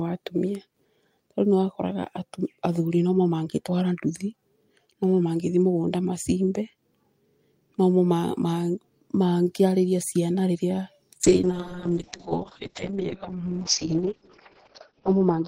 wa atumia, rĩu nĩ wakoraga athuri nomo mangĩ twara nduthi, nomo mangĩthi mũgũnda macimbe , nomo mangĩarĩirie ciana rĩrĩa ciĩna mĩtugo ĩtee mĩega mũciĩ-inĩ, nomo